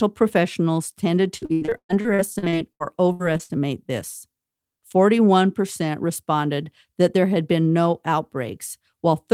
professionals tended to either underestimate or overestimate this. 41% responded that there had been no outbreaks, while